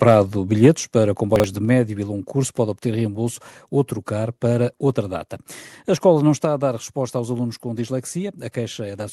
comprado bilhetes para comboios de médio e longo curso pode obter reembolso ou trocar para outra data. A escola não está a dar resposta aos alunos com dislexia. A queixa é da